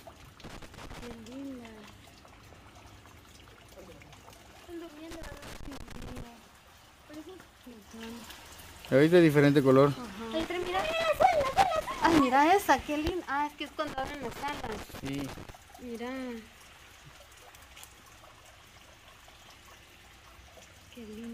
Qué lindas. ¿Ya viste diferente color? Ajá. Ahí mira. Ay, mira esa, qué linda. Ah, es que es cuando abren las alas. Sí. Mira.